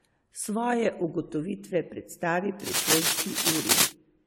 Svoje ugotovitve predstavi pri šolski uri.